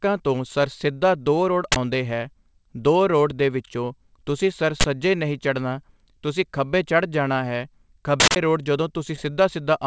ਤੋਂ ਸਰ ਸਿੱਧਾ ਦੋ ਰੋਡ ਆਉਂਦੇ ਹਨ ਦੋ ਰੋਡ ਦੇ ਵਿੱਚੋਂ ਤੁਸੀ ਸਰ ਸੱਜੇ ਨਹੀਂ ਚੜ੍ਹਨਾ ਤੁਸੀਂ ਖੱਬੇ ਚੜ੍ਹ ਜਾਣਾ ਹੈ ਖੱਬੇ ਰੋਡ ਜਦੋ ਤੁਸੀ ਸਿੱਧਾ ਸਿੱਧਾ